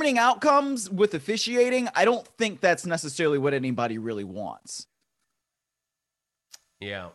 outcomes with officiating, I don't think that's necessarily what anybody really wants. Yeah,